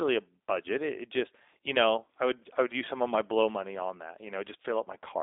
really a budget. It, it, just you know I would I would use some of my blow money on that. You know, just fill up my card.